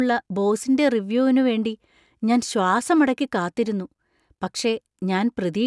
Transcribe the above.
ബോസിന്‍റെ റിവ്യൂവിനു വേണ്ടി ഞാൻ ശ്വാസമടക്കി കാത്തിരുന്നു, പക്ഷേ ഞാൻ